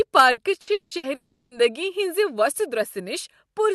پارکہٕ چھ شہری زندگی ہنٛزِ وو٘سہِ دروسہِ نش